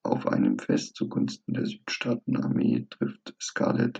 Auf einem Fest zu Gunsten der Südstaaten-Armee trifft Scarlett